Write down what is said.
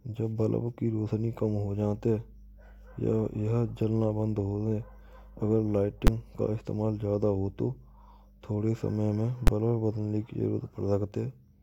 Jab bulb ki roshini kam ho jat h ya yha chalna band hove agar lighting ka istemal jyada hoto h thode samay ma bulb badlne ki jarurat lagte h.